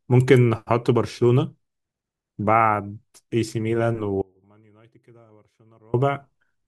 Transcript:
ممكن نحط برشلونة بعد اي سي ميلان ومان الرابع